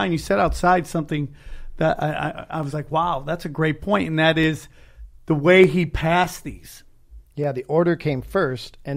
Ryan, you said outside something that I, I, I, was like, wow, that's a great point. And that is the way he passed these. Yeah, the order came first. And